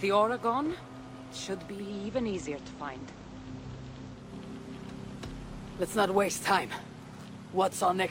the Oregon, it should be even easier to find. Let's not waste time. What's our next